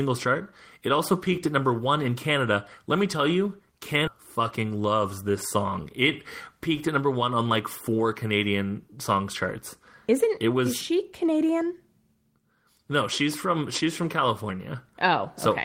singles chart. It also peaked at number 1 in Canada. Let me tell you, Canada fucking loves this song. It peaked at number 1 on like four Canadian songs charts. Isn't it was is she Canadian? No, she's from she's from California. Oh, so okay.